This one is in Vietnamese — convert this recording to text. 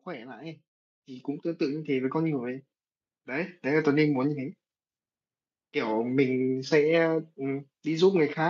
khỏe lại ấy. thì cũng tương tự như thế với con người ấy. đấy đấy là Tuấn Linh muốn như thế kiểu mình sẽ ừm, đi giúp người khác